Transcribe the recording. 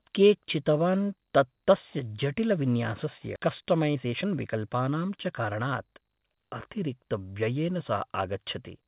cake चितवान् तत् तस्य जटिलविन्यासस्य, कस्टमैसेशन्विकल्पानां च कारणात् अतिरिक्तव्ययेन सह आगच्छति,